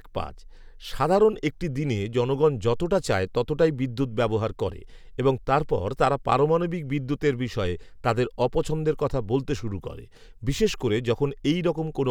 এক পাঁচ, সাধারণ একটি দিনে জনগণ যতটা চায় ততটাই বিদ্যুৎ ব্যবহার করে এবং তারপর তারা পরমাণবিক বিদ্যুতের বিষয়ে তাদের অপছন্দের কথা বলতে শুরু করে, বিশেষ করে যখন এই রকম কোন